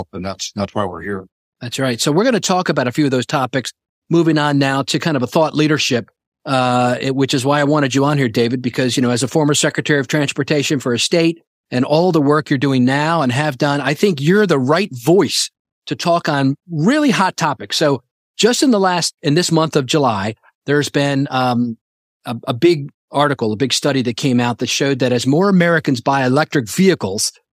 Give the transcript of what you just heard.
And that's, that's why we're here. That's right. So we're going to talk about a few of those topics moving on now to kind of a thought leadership, uh, it, which is why I wanted you on here, David, because, you know, as a former Secretary of Transportation for a state and all the work you're doing now and have done, I think you're the right voice to talk on really hot topics. So just in the last, in this month of July, there's been um, a, a big article, a big study that came out that showed that as more Americans buy electric vehicles,